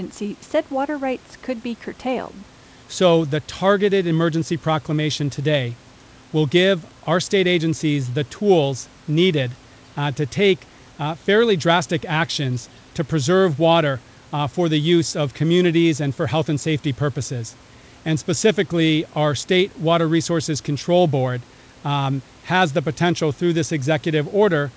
Agency, said water rights could be curtailed. So, the targeted emergency proclamation today will give our state agencies the tools needed uh, to take uh, fairly drastic actions to preserve water uh, for the use of communities and for health and safety purposes. And specifically, our State Water Resources Control Board um, has the potential through this executive order